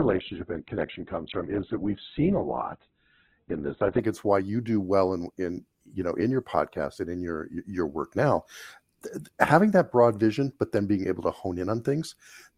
relationship and connection comes from is that we've seen a lot in this. I think it's why you do well in in you know in your podcast and in your your work now having that broad vision but then being able to hone in on things